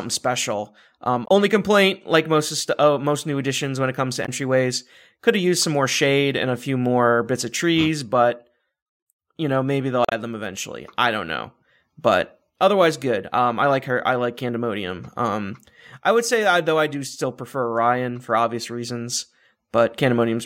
special. Um, only complaint, like most uh, most new additions when it comes to entryways, could have used some more shade and a few more bits of trees, but you know, maybe they'll add them eventually. I don't know. But otherwise good. Um, I like her. I like Candymonium. Um, I would say though I do still prefer Orion for obvious reasons, but Candymonium's